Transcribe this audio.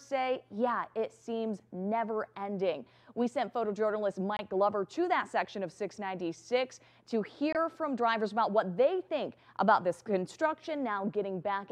say, yeah, it seems never ending. We sent photojournalist Mike Glover to that section of 696 to hear from drivers about what they think about this construction now getting back